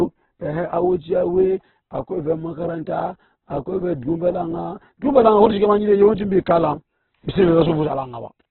a weci a wee akwai ovɛ ea makaranta akwai ovɛ egya oŋmbai ede aŋa egya onmbai ede ana ema nyi vɛendeke dai yawan ci ambi akap elam mbi se ne rasa ovuza ede ana ba,